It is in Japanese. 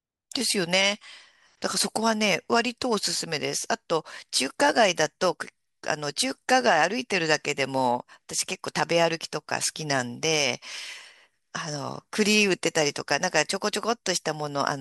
ですよね。だからそこはね、割とおすすめです。あと、中華街だと、くあの、中華街歩いてるだけでも、私結構食べ歩きとか好きなんで、あの、栗売ってたりとか、なんかちょこちょこっとしたもの、あ